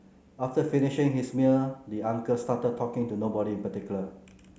after finishing his meal the uncle started talking to nobody in particular